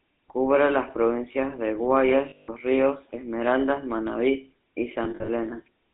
Cubre las provincias de Guayas, Los Ríos, Esmeraldas, Manabí y Santa Elena.